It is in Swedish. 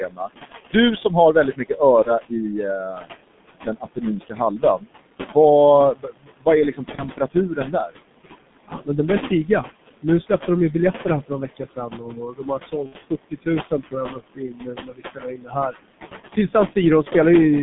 Arena. Du som har väldigt mycket öra i den apenninska halvön, vad, vad är liksom temperaturen där? Ja, men den börjar stiga. Nu släppte de ju biljetter här för en vecka sedan och de har sålt 40 000 tror jag de är uppe i nu när vi spelar in det här. Till San Siro, de spelar ju